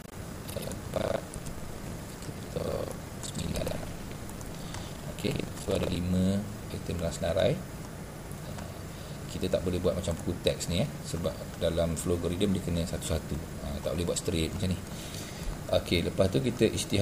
L4 kita letak 9 lah ok so ada 5 kita merasnarai ah, kita tak boleh buat macam buku teks ni eh sebab dalam flow algorithm dia kena satu-satu ah, tak boleh buat straight macam ni okey lepas tu kita isytihar